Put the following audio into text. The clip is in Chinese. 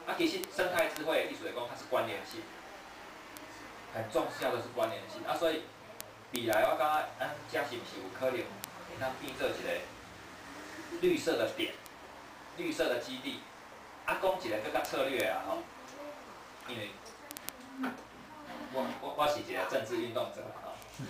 啊，其实生态智慧艺术的讲，它是关联性，很重要的是关联性啊。所以比来我觉啊，这是不是有可能变做一个绿色的点、绿色的基地？啊，讲一的各个策略啊，吼，因为。我我我，洗劫政治运动者啊，